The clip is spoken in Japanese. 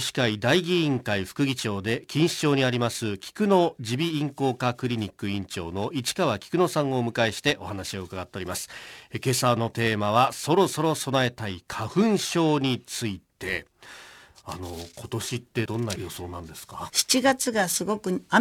師会大議員会副議長で錦糸町にあります菊野耳鼻咽喉科クリニック院長の市川菊野さんをお迎えしてお話を伺っております今朝のテーマはそろそろ備えたい花粉症についてあの今年ってどんな予想なんですか7月がすごく雨